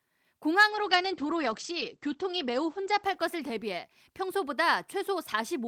공항으로 가는 도로 역시 교통이 매우 혼잡할 것을 대비해 평소보다 최소